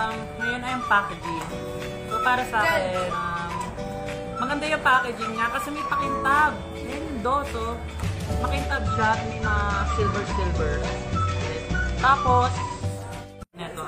packaging. So para sa akin, um, maganda yung packaging niya kasi may pakintab. Ayun do, so makintab siya at may mga silver-silver. Tapos, ito,